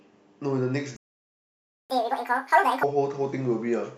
no the next day we go Angkor how long the Angkor whole whole thing will be ah